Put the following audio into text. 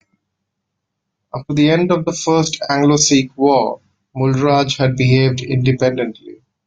After the end of the First Anglo-Sikh war, Mulraj had behaved independently.